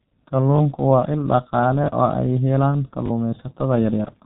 Kalluunku waa il dhaqaale oo ay helaan kalluumaysatada yaryar.